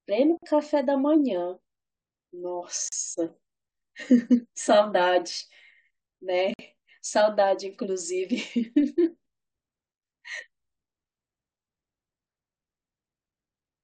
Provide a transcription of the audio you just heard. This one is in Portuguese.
Prêmio café da manhã. Nossa, saudades, né? Saudade, inclusive.